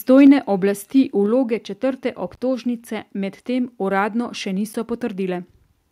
Pristojne oblasti vloge četrte obtožnice medtem uradno še niso potrdile.